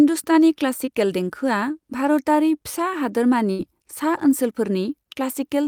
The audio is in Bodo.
हिन्दुस्तानी क्लासिकेल देंखोआ भारतारि फिसा हादोरमानि सा ओनसोलफोरनि क्लासिकेल